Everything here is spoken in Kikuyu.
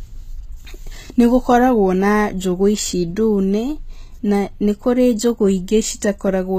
Nĩ gũkoragwo na njũgũ ici ndune, na nĩ kũrĩ njũgũ ingĩ citakoragwo